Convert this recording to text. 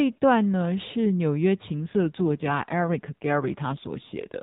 一段呢是纽约情色作家 Eric Gary 他所写的，